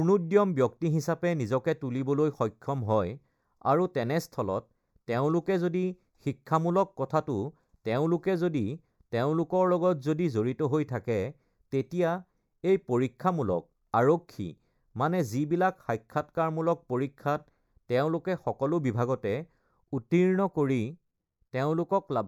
পূৰ্ণোদ্যম ব্যক্তি হিচাপে নিজকে তুলিবলৈ সক্ষম হয় আৰু তেনেস্থলত তেওঁলোকে যদি শিক্ষামূলক কথাটো তেওঁলোকে যদি তেওঁলোকৰ লগত যদি জড়়িত হৈ থাকে তেতিয়া এই পৰীক্ষামূলক আৰক্ষী মানে যিবিলাক সাক্ষাৎকাৰমূলক পৰীক্ষাত তেওঁলোকে সকলো বিভাগতে উত্তীৰ্ণ কৰি তেওঁলোকক